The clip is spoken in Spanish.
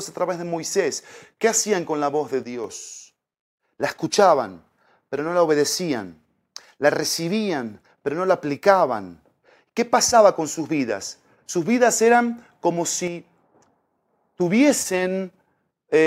a través de Moisés. ¿Qué hacían con la voz de Dios? La escuchaban, pero no la obedecían. La recibían, pero no la aplicaban. ¿Qué pasaba con sus vidas? Sus vidas eran como si tuviesen